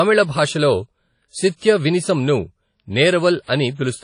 తమిళ భాషలో శిత్య వినిసంను నేరవల్ అని పిలుస్తారు.